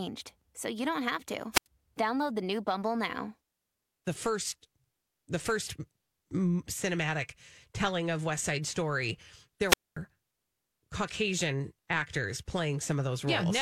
changed, so you don't have to. Download the new Bumble now. The first, the first cinematic telling of West Side Story, there were Caucasian actors playing some of those roles. Yeah,